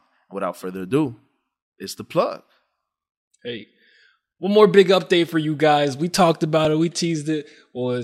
Without further ado, it's the plug. Hey, one more big update for you guys. We talked about it, we teased it. Well,